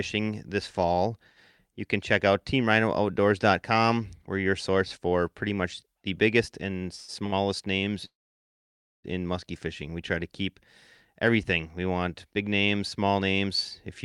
fishing this fall. You can check out teamrhinooutdoors.com. We're your source for pretty much the biggest and smallest names in muskie fishing. We try to keep everything. We want big names, small names. If